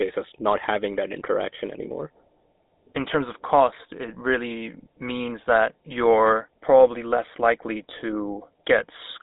face, as not having that interaction anymore? In terms of cost, it really means that you're probably less likely to get